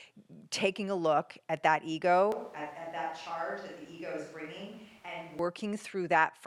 taking a look at that ego, at, at that charge that the ego is bringing, and working through that